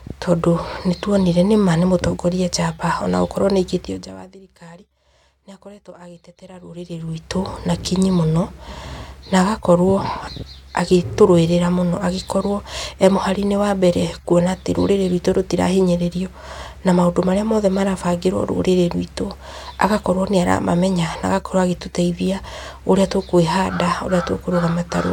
tondũ ma nĩ tuonire nĩma nĩ mũtongoria njamba ona gũtuwĩka nĩ aikĩtio nja wa thirikari, nĩ akoretwo agĩtetera rũrĩrĩ rwitũ na kinyi mũno. Na agakorwo agĩtũrũĩrĩra mũno, agĩkorwo e mũharĩinĩ wa mbere, kuona atĩ rũrĩrĩ rwĩtũ rũtirahinyĩrĩrio, na maũndũ mothe marĩa marabangĩrwo rũrĩrĩ rwĩt , agakorwo nĩ aramamenya na agakorwo agĩtũteithia ũrĩa tũkwĩhanda, ũrĩa tũkũrũgama ta